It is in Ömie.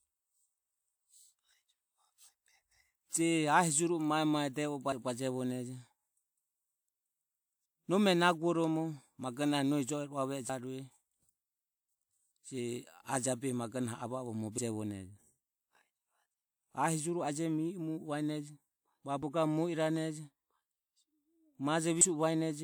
je ahi juru e mae mae vajevone nome naguoromo magonahe nohi jo e ro uave ero. Je a jabehi magonahe avo avoho mobene ahi jurue ajemiromo i o mu e vaine vabore bogavo muo i ranejo majo visue vaenejo